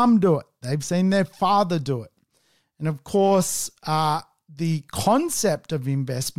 mum do it, they've seen their father do it. And of course, uh, the concept of investment